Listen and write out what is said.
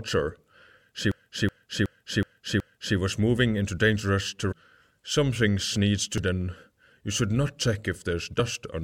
culture she was moving into dangerous terrain. Some things needs to hidden. You should not check if there's dust under